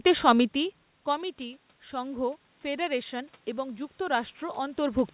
এতে সমিতি, কমিটি, সংঘ, ফেডারেশন এবং যুক্তরাষ্ট্র অন্তর্ভুক্ত।